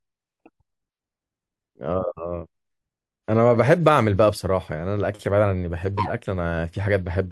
اه اه أنا ما بحب أعمل بقى بصراحة يعني أنا الأكل بعيد عن إني بحب الأكل أنا في حاجات بحب